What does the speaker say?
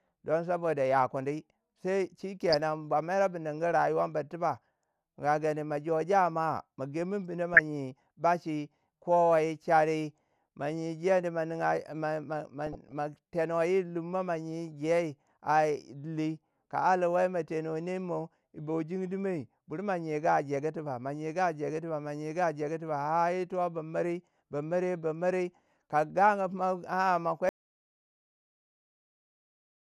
Don saboda ya kundwi, sai shikenan nba mere biningu rayuwa bur tiba. Ka gani mu jo jama, magemin pina mo nyui bachi. kowei ishari, manyui jendi ma ninga ma- ma- ma tenuwan iri lummo, ma nye jei ai dili ka aliwai ma tenwai nenmo yibo jindimai. Bur ma nyegu a jegu tiba ma nyegu a jegu tiba mo nyegu a jegu tiba har ito bu miri bu miri bu miri bu miri. ka gangu pima tiba aa ma kwei